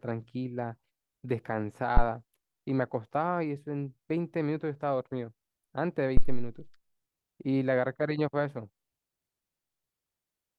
tranquila, descansada y me acostaba y eso en 20 minutos yo estaba dormido, antes de 20 minutos. Y le agarré cariño fue a eso.